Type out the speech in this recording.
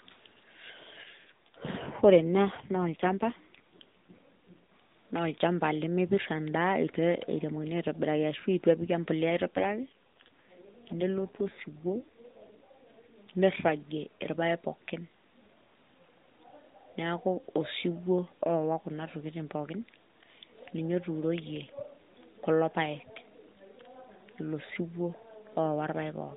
Ore ena naa olchamba naa olchamba lemepirr endaa itu iremokini aitobiraki ashu itu epiki embolea aitoboraki nelotu osiwuo nirragie irpaek pookin, neeku osiwuo oowa kuna tokitin pookin ninye otuuroyie kulo paek ilo siwuo oowa irpaek pookin.